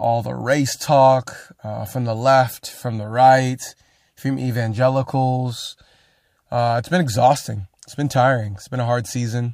all the race talk uh, from the left, from the right, from evangelicals. Uh, it's been exhausting. It's been tiring. It's been a hard season.